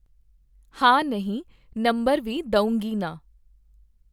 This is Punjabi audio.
ਹਾਂ ਨਹੀਂ ਨੰਬਰ ਵੀ ਦਊਂਗੀ ਨਾ